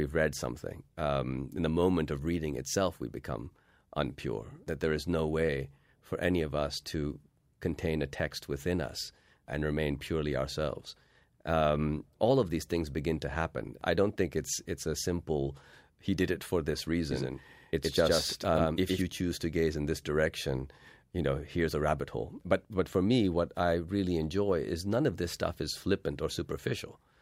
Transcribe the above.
we've read something. Um, in the moment of reading itself, we become unpure, that there is no way for any of us to contain a text within us and remain purely ourselves. Um, all of these things begin to happen. I don't think it's it's a simple. He did it for this reason. It's just um, if you choose to gaze in this direction, you know, here's a rabbit hole. But but for me, what I really enjoy is none of this stuff is flippant or superficial.